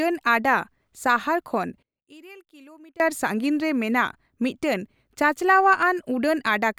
ᱟᱰᱟ ᱥᱟᱦᱟᱨ ᱠᱷᱚᱱ ᱤᱨᱟᱹᱞ ᱠᱤᱞᱚ ᱢᱤᱴᱤᱴᱨ ᱥᱟᱺᱜᱤᱧ ᱨᱮ ᱢᱮᱱᱟᱜ ᱢᱤᱫᱴᱟᱝᱼᱪᱟᱪᱟᱞᱟᱣ ᱟᱱ ᱩᱰᱟᱹᱱ ᱟᱰᱟ